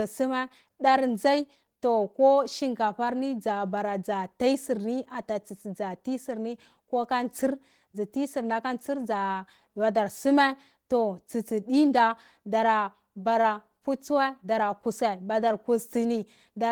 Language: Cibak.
sumai dar nzai to ko shinkafar ni dzabara dza tai surni ata tsitsi dza tai surni kokah ntsor dzu ntai surni kantsir madar sonan tsutsu din dah dara bara mpuh tsowai madan kustini dara